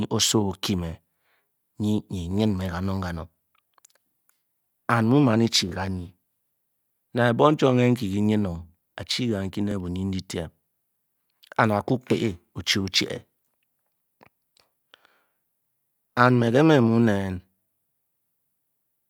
osowo ōkime nyi-nyi e-nyn me kanong-kanong and mu ma’ ne e-chi kanyi nang ebong chwom ke’ nkgi nyn-o a’chi kankyi ne bunindi dyme and a’kugpéé o-ché-o che and me ke mu nen,